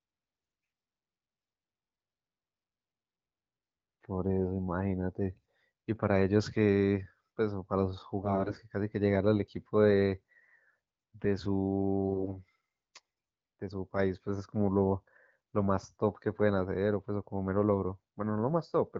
Por eso, imagínate. Y para ellos que, pues o para los jugadores que casi que llegaron al equipo de de su, de su país, pues es como lo, lo más top que pueden hacer, o pues o como mero logro. Bueno, no lo más top, pero